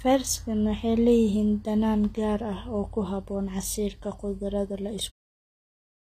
Fersken waxay leeyihiin dhadhan gaar ah oo ku habboon casiirka khudradda la isku daray.